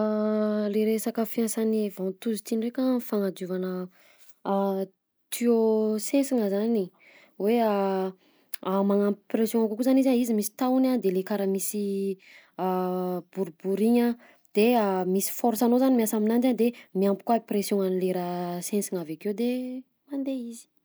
Le resaka fiasan'ny ventouse ty ndraika am'fagnadiovana tuyau sensina zany, hoe magnampy pression kokoa zany izy a, izy misy tahony a de le karaha misy boribory igny a de misy force anao zany miasa aminanjy a de miampy koa pression-gnan'le raha sensina avy akeo, de mandeha izy.